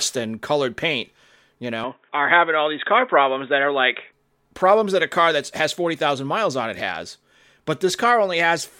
and colored paint, you know, are having all these car problems that are like problems that a car that has 40,000 miles on it has. But this car only has